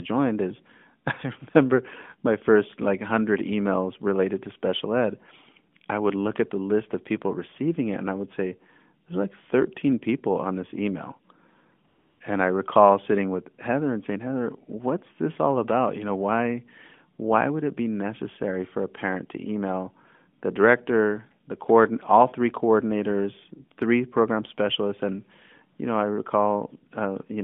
joined is I remember my first like 100 emails related to special ed. I would look at the list of people receiving it and I would say, there's like 13 people on this email. And I recall sitting with Heather and saying, Heather, what's this all about? You know, why, why would it be necessary for a parent to email the director, the coordin- all three coordinators, three program specialists, and you know, I recall, uh, you